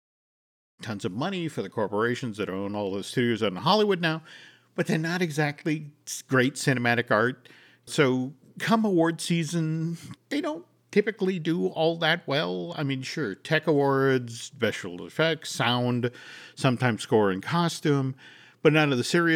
popular and they make tons of money for the corporations that own all the studios in Hollywood now, but they're not exactly great cinematic art. So come award season, they don't typically do all that well. I mean, sure, tech awards, special effects, sound, sometimes score and costume, but none of the serious